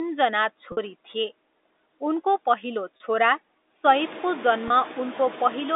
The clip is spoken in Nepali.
तिनजना छोरी थिए, उनको पहिलो छोरा, सइदको जन्म उनको पहिलो